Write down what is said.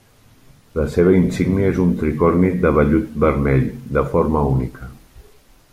La seva insígnia és un tricorni de vellut vermell de forma única.